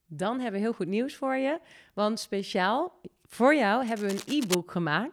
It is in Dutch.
dan hebben we heel goed nieuws voor je. Want speciaal voor jou hebben we een e-book gemaakt